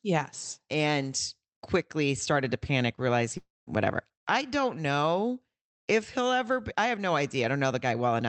Yes. And quickly started to panic, realize he whatever. I don't know if he'll ever, be, I have no idea. I don't know the guy well